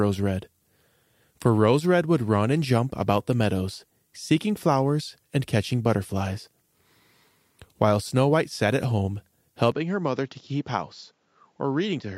Rose Red. For Rose Red would run and jump about the meadows, seeking flowers and catching butterflies. While Snow White sat at home, helping her mother to keep house, or reading to